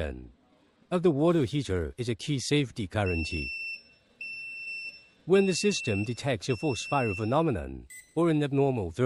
of the water heater is a key safety guarantee. When the system detects a false fire phenomenon or an abnormal